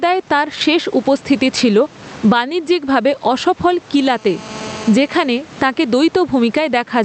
তার শেষ উপস্থিতি ছিল বাণিজ্যিকভাবে অসফল কিলাতে, যেখানে তাকে দ্বৈত ভূমিকায় দেখা